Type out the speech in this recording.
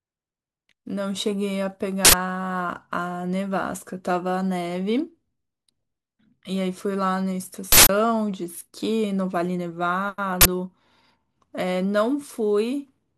Não cheguei a pegar a nevasca, tava a neve. E aí fui lá na estação de esqui, no Vale Nevado. É, não fui,